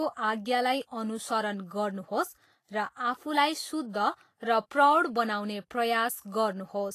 आज्ञालाई अनुसरण गर्नुहोस् र आफूलाई शुद्ध र प्रौढ बनाउने प्रयास गर्नुहोस्।